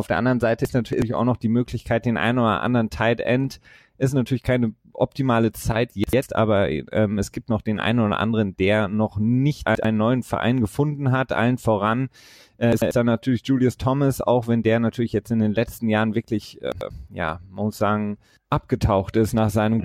der anderen Seite ist natürlich auch noch die Möglichkeit, den einen oder anderen Tight End ist natürlich keine optimale Zeit jetzt, aber ähm, es gibt noch den einen oder anderen, der noch nicht einen neuen Verein gefunden hat. Allen voran äh, ist dann natürlich Julius Thomas, auch wenn der natürlich jetzt in den letzten Jahren wirklich, äh, ja, muss sagen, abgetaucht ist nach seinem mhm.